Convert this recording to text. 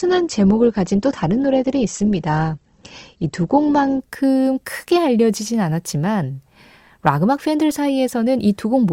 제목을 가진 또 다른 노래들이 있습니다. 이두 곡만큼 크게 알려지진 않았지만 락 음악 팬들 사이에서는 이 두 곡